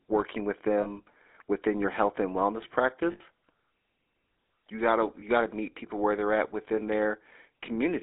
working with them within your health and wellness practice, you gotta, you gotta meet people where they're at within their community.